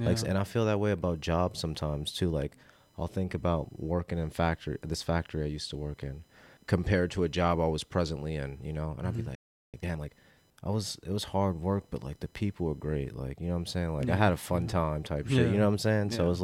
yeah. like and i feel that way about jobs sometimes too like i'll think about working in factory this factory i used to work in compared to a job i was presently in you know and mm-hmm. i'd be mm-hmm. like damn like I was it was hard work, but like the people were great. Like you know what I'm saying. Like yeah. I had a fun mm-hmm. time type shit. You know what I'm saying. So it was